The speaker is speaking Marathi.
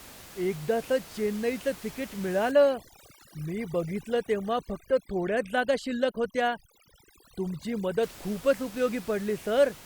एकदाचं चेन्नईचं तिकीट मिळालं. मी बघितलं तेव्हा फक्त थोड्याच जागा शिल्लक होत्या. तुमची मदत खूपच उपयोगी पडली, सर!